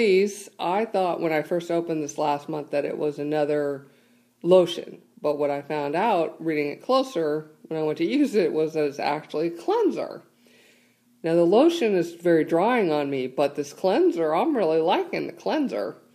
I thought when I first opened this last month that it was another lotion, but what I found out reading it closer when I went to use it was that it's actually cleanser. Now the lotion is very drying on me, but this cleanser, I'm really liking the cleanser.